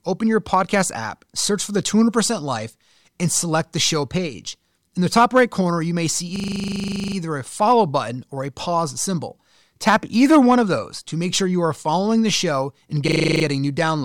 open your podcast app, search for the 200% Life, and select the show page. In the top right corner, you may see either a follow button or a pause symbol. Tap either one of those to make sure you are following the show and getting new downloads.